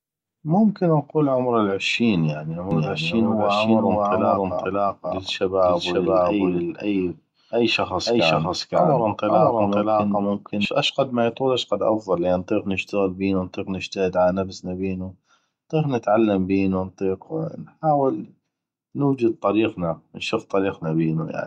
ممكن نقول عمرال 20 يعني عمر العشين هو عمر انطلاقة للشباب ول أي شخص كان عمر انطلاقه ممكن اشقد ما يطول اشقد افضل لان نطيق نشتغل نطيق نجتهد على نفسنا بينو نطيق نتعلم بينو نحاول نوجد طريقنا نشق طريقنا بينو